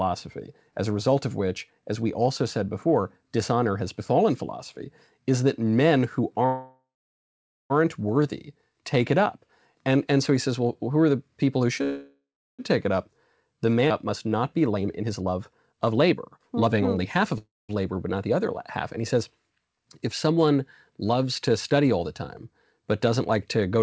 philosophy, as a result of which, as we also said before, dishonor has befallen philosophy, is that men who aren't worthy take it up. And, and so he says, well, who are the people who should take it up? The man up must not be lame in his love of labor, mm-hmm. loving hmm. only half of labor, but not the other half. And he says, if someone loves to study all the time, but doesn't like to go